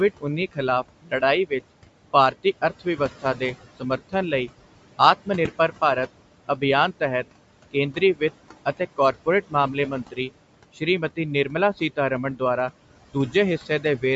ਉੱਨੀ ਖ਼ਿਲਾਫ਼ ਲੜਾਈ ਵਿੱਚ ਭਾਰਤੀ ਅਰਥਵਿਵਸਥਾ ਦੇ ਸਮਰਥਨ ਲਈ ਆਤਮਨਿਰਭਰ ਭਾਰਤ ਅਭਿਯਾਨ ਤਹਿਤ ਕੇਂਦਰੀ ਵਿੱਤ ਅਤੇ ਕਾਰਪੋਰੇਟ ਮਾਮਲੇ ਮੰਤਰੀ, ਸ਼੍ਰੀਮਤੀ ਨਿਰਮਲਾ ਸੀਤਾਰਮਣ ਦੁਆਰਾ ਦੂਜੇ ਹਿੱਸੇ ਦੇ ਵੇਰਵੇ